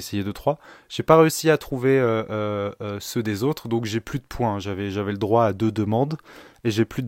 essayé deux trois. J'ai pas réussi à trouver euh, ceux des autres, donc j'ai plus de points. Hein. J'avais, le droit à deux demandes et j'ai plus de